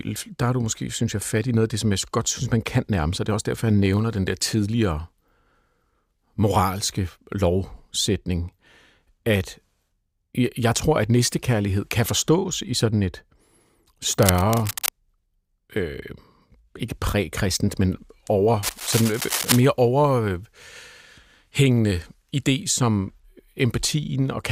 der har du måske, synes jeg, fat i noget af det, som jeg godt synes, man kan nærme sig. Det er også derfor, jeg nævner den der tidligere moralske lovsætning, at jeg tror, at næstekærlighed kan forstås i sådan et større øh, ikke prækristent, men over, sådan øh, mere overhængende idé som empatien og